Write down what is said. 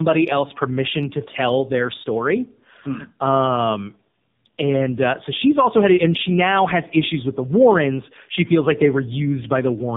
else permission to tell their story. Hmm. Um, and uh, so she's also had, and she now has issues with the Warrens. She feels like they were used by the Warrens